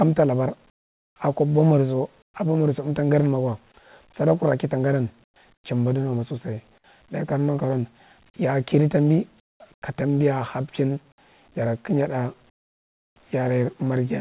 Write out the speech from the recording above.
kam ta labar abo madiso abo madiso ymta gadin mako sudda kura ki ta gadan jumber donoma sosai daye ka neghi nankaruwan ya akibi tambi ka tambi ya ka tambi hapchin jara kiyadd thirth ya are marghi yan,